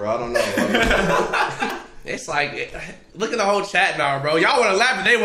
bro. I don't know. it's like, look at the whole chat now, bro. Y'all want to laugh if they